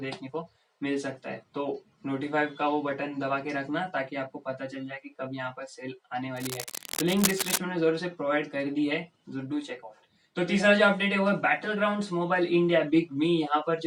देखने को मिल सकता है तो नोटिफाई का वो बटन दबा के रखना ताकि आपको पता चल जाए कि कब यहाँ पर सेल आने वाली है तो लिंक डिस्क्रिप्शन में जरूर से प्रोवाइड कर दी है जरूर डू चेकआउट तो तीसरा जो अपडेट है वो है battle ground mobile India big मी यहाँ पर जो